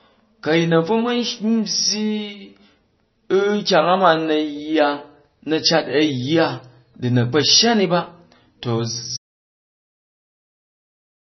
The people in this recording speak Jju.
a̱yin a bvo man byyi u, kyang na yya na cat a yya du na kpa̱ shya ni ba, to